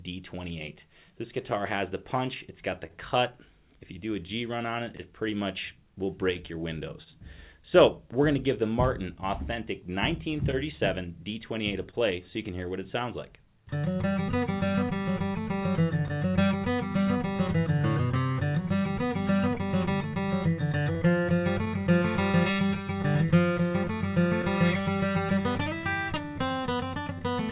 D28. This guitar has the punch, it's got the cut. If you do a G run on it, it pretty much will break your windows. So we're going to give the Martin Authentic 1937 D28 a play so you can hear what it sounds like.